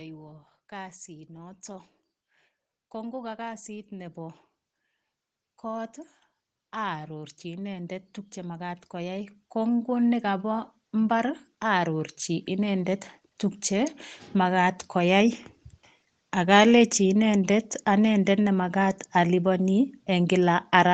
kasit noto ko ngoka kasit nebo kot aarorchi inendet tukche makat koyai ko ngonekabo mbar aarorchi inendet tukche makat koyai akalechi inendet anendet nemakat alipani eng' kila